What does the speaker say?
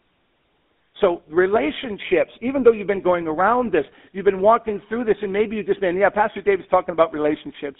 So, relationships, even though you've been going around this, you've been walking through this, and maybe you've just been, yeah, Pastor David's talking about relationships,